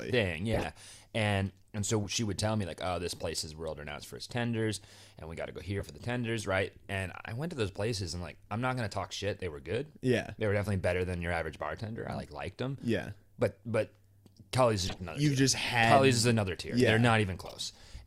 thing. Yeah, and and so she would tell me like, oh, this place is world renowned for its tenders, and we got to go here for the tenders, right? And I went to those places and like, I'm not gonna talk shit. They were good. Yeah. They were definitely better than your average bartender. I like liked them. Yeah. But but Tully's is just another. You tier. just had Tully's is another tier. Yeah. They're not even close.